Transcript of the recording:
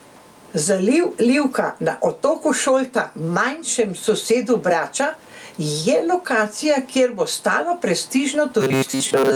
Zaliv Livka na otoku Šolta, manjšem sosedu Brača, je lokacija, kjer bo stalo prestižno turistično naselje.